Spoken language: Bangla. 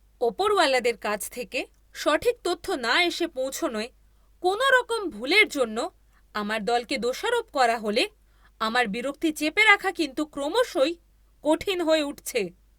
ওপরওয়ালাদের কাছ থেকে সঠিক তথ্য না এসে পৌঁছনোয় কোনওরকম ভুলের জন্য আমার দলকে দোষারোপ করা হলে আমার বিরক্তি চেপে রাখা কিন্তু ক্রমশই কঠিন হয়ে উঠছে।